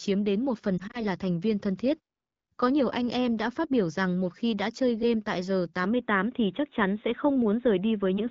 chiếm đến 1 phần 2 là thành viên thân thiết. Có nhiều anh em đã phát biểu rằng một khi đã chơi game tại R88 thì chắc chắn sẽ không muốn rời đi với những